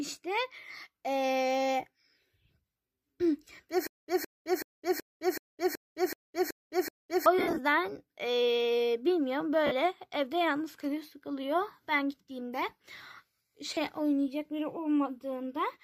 işte. Eee ve O yüzden ee, bilmiyorum böyle evde yalnız kalıyor sıkılıyor. Ben gittiğimde şey oynayacak biri olmadığında